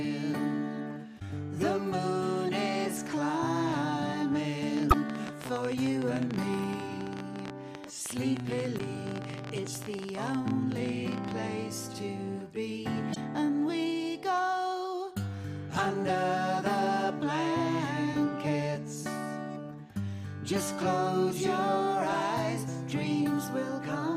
The moon is climbing for you and me. Sleepily, it's the only place to be. And we go under the blankets. Just close your eyes, dreams will come